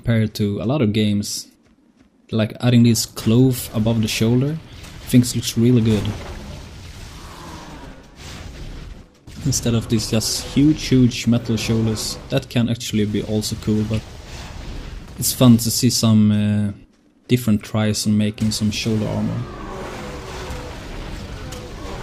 compared to a lot of games like adding this clove above the shoulder, I think it looks really good. Instead of this, just huge, huge metal shoulders, that can actually be also cool, but it's fun to see some uh, different tries on making some shoulder armor.